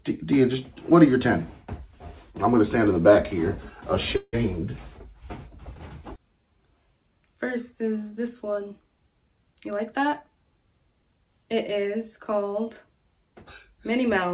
D just, what are your 10? I'm going to stand in the back here, ashamed. First is this one. You like that? It is called Minnie